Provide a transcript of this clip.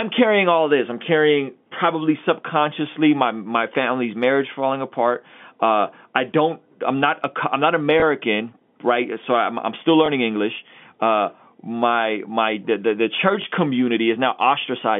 I'm carrying all this. I'm carrying probably subconsciously my my family's marriage falling apart. Uh, I don't. I'm not. A, I'm not American, right? So I'm, I'm still learning English. Uh, my my the, the, the church community has now ostracized